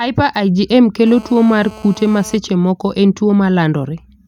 Hyper IgM kelo tuo mar kute ma seche moko en tuo malandore.